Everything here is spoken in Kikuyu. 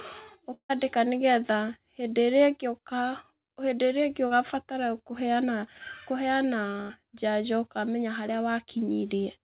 ũkandĩka, nĩgetha hĩndĩ ĩrĩa ĩngĩ ũgabatara kũheana kũheana njanjo ũkamenya harĩa wakĩnyĩrie.